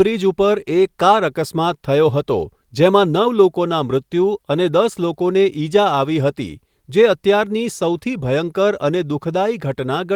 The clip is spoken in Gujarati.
બ્રીજ ઉપર એક કાર અકસ્માત થયો હતો જેમાં નવ લોકોનાં મૃત્યુ અને દસ લોકોને ઈજા આવી હતી જે અત્યારની સૌથી ભયંકર અને દુઃખદાયી ઘટના